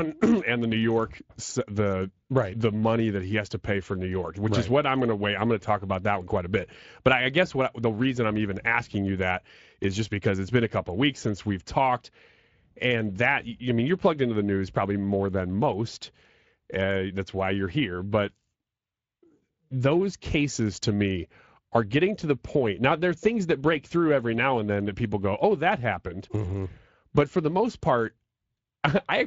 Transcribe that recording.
one and the New York, the right, the money that he has to pay for New York, which right. is what I'm going to wait. I'm going to talk about that one quite a bit. But I, I guess what the reason I'm even asking you that is just because it's been a couple weeks since we've talked, and that I mean you're plugged into the news probably more than most. Uh, that's why you're here. But those cases to me are getting to the point. Now there are things that break through every now and then that people go, "Oh, that happened," mm-hmm. but for the most part I